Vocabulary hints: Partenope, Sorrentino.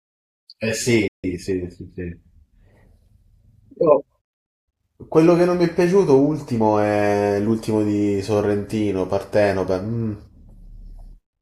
Eh sì, sì, sì, sì. Io- quello che non mi è piaciuto ultimo è l'ultimo di Sorrentino, Partenope, mm,